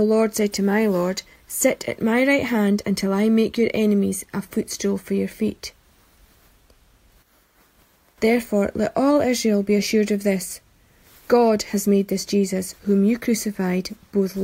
Lord said to my Lord, Sit at my right hand until I make your enemies a footstool for your feet. Therefore, let all Israel be assured of this God has made this Jesus, whom you crucified, both